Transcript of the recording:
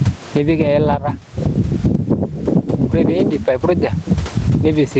nipik eilata. Ore piindip aipurja nipising',